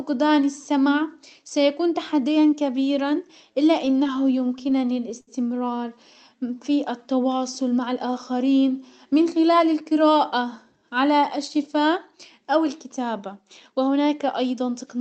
فقدان السمع سيكون تحديا كبيرا الا انه يمكنني الاستمرار في التواصل مع الاخرين من خلال القراءة على الشفاء او الكتابة وهناك ايضا